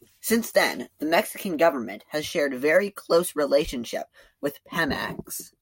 Since then, the Mexican government has shared very close relationship with Pemex.